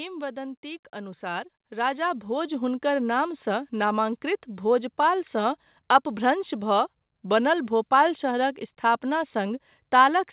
किंवदन्तीक अनुसार राजा भोज हुनकर नामसँ नामांकृत भोजपालसँ अपभ्रंश भऽ बनल भोपाल शहरक स्थापना सङ्ग तालक